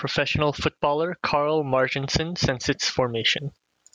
professional footballer Karl Marginson since its formation.